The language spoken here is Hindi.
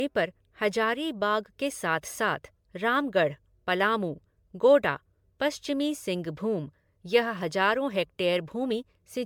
पर हजारीबाग के साथ साथ रामगढ़, पलामू, गोडा, पश्चिमी सिंघभूम, यह हजारों हेक्टेयर भूमि